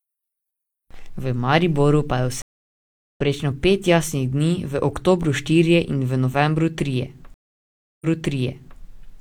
V Mariboru pa je v povprečno pet jasnih dni, v oktobru štirje in v novembru trije.